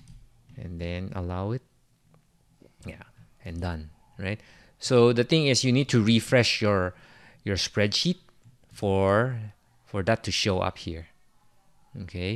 and then allow it. Yeah, and done. Right. So the thing is you need to refresh your your spreadsheet for for that to show up here. Okay.